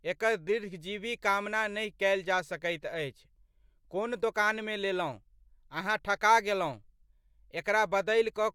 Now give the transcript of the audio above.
एकर दीर्घजीवी कामना नहि कयल जा सकैत अछि। कोन दोकानमे लेलहुँ? अहाँ ठका गेलहुँ। एकरा बदलि कऽ